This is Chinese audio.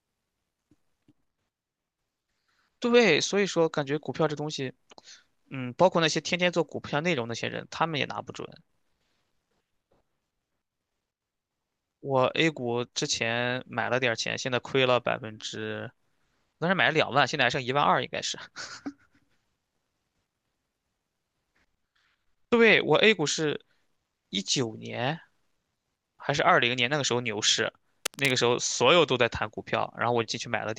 对，所以说感觉股票这东西，嗯，包括那些天天做股票内容那些人，他们也拿不准。我 A 股之前买了点儿钱，现在亏了百分之，当时买了两万，现在还剩一万二，应该是。对，我 A 股是一九年还是二零年那个时候牛市，那个时候所有都在谈股票，然后我进去买了